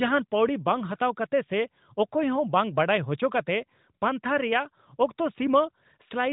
ᱡᱟᱦᱟᱱ ᱯᱟᱹᱣᱲᱤ ᱵᱟᱝ ᱦᱟᱛᱟᱣ ᱠᱟᱛᱮ ᱥᱮ ᱚᱠᱚᱭ ᱦᱚᱸ ᱵᱟᱝ ᱵᱟᱲᱟᱭ ᱦᱚᱪᱚ ᱠᱟᱛᱮ ᱯᱟᱱᱛᱷᱟ ᱨᱮᱭᱟᱜ ᱚᱠᱛᱚ ᱥᱤᱢᱟᱹ